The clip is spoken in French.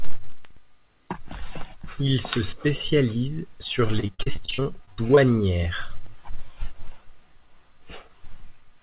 Il se spécialise sur les questions douanières.